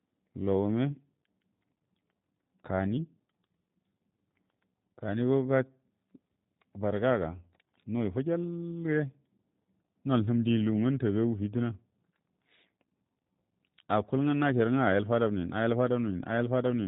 logume kani kanigo gad barəga ga nuwi fəjall-ləge nol uhum dingə lugu nga nəta gagu fitəna akul nga na sharə nga ayal fadau ninə ayal fadau ninə